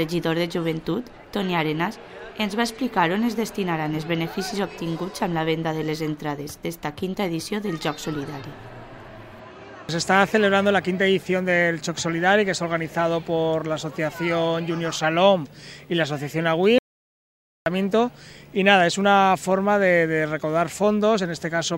regidor de joventut, Toni Arenas, Ens va explicar destinarán es destinaran els beneficis obtinguts amb la venda de les entrades d'esta quinta edició del Choc Solidari. Se pues está celebrando la quinta edición del Choc Solidari, que es organizado por la Asociación Junior Salón y la Asociación Aguim, Ayuntamiento. Y nada, es una forma de, de recaudar fondos, en este caso